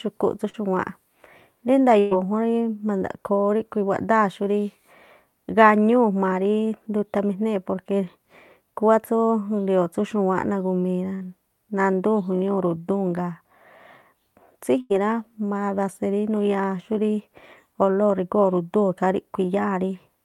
xu̱kúꞌ tsú xu̱wáánꞌ, rí nda̱yo̱o̱ jún rí ma̱ndaꞌkhoo ríꞌkhui̱ wáꞌdáa̱ xúrí gañúu̱ jma̱a rí nuthaminée̱ porque khúwá tsú nde̱yo̱o̱ tsú xu̱wáánꞌ nagu̱mii raan, nandúu̱n juñúu̱ ru̱dúu̱n ngaa̱ tsú i̱ji̱n rá nuyáa̱ xurí olór drigóo̱ ikhaa ríꞌkhui̱ iyáa̱